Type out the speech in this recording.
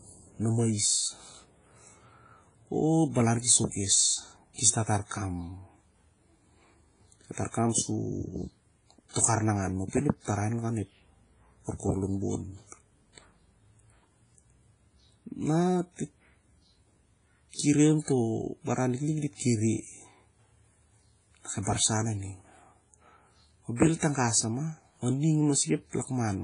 na masi o balau ki sokes ki stat arkami ar kam ru tok arnangan lakan ep tarai onep rur kur lonbon na ki re on to baran liklik dit ki re kanak ep barsan i ning ma bel taga sama ma ning masik ep lakman